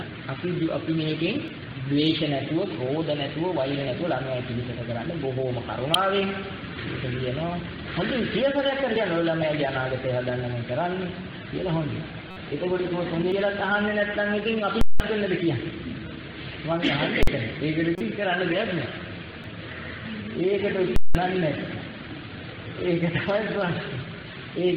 අපි අපි මේකෙන් ද්වේෂ නැතුව, ක්‍රෝධ නැතුව, වෛර නැතුව ළමයි පිළිසක කරන්න බොහෝම කරුණාවෙන් කියනවා. හොඳින් කියසරයක් කර කියන ළමයාගේ අනාගතය හදන්න මම කරන්නේ කියලා හොඳින්. එතකොට කොහොමද හොඳින් කියලා අහන්නේ නැත්නම් ඉතින් අපි නරක වෙන්නද කියන්නේ. මම අහන්නේ ඒක. ඒකෙදි කරන්න දෙයක් නැහැ. ඒකට උත්තර නන්නේ නැහැ. ඒක තමයි ප්‍රශ්නේ. ඒකයි